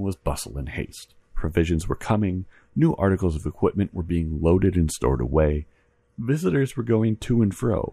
was bustle and haste. Provisions were coming, new articles of equipment were being loaded and stored away, visitors were going to and fro,